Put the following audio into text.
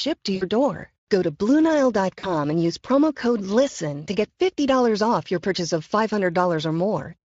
شور dot com use promo code listen dollars off your purchase